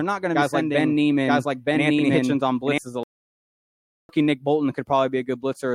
not going to be sending guys like Ben Niemann and Anthony Hitchens on blitzes a rookie Nick Bolton could probably be a good blitzer